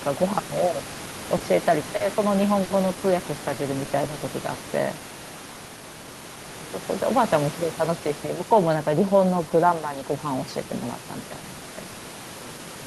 かご飯を教えたりして、その日本語の通訳してあげるみたいな時があって、そうそう、じゃあおばあちゃんもすごい楽しいし、向こうもなんか日本のグランマにご飯を教えてもらったみたいになって。